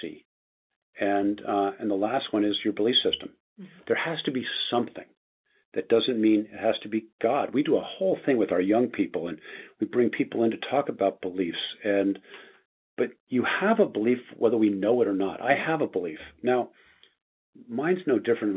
see. And, uh, and the last one is your belief system. Mm-hmm. There has to be something. That doesn't mean it has to be God. We do a whole thing with our young people and we bring people in to talk about beliefs and but you have a belief, whether we know it or not. I have a belief. Now, mine's no different.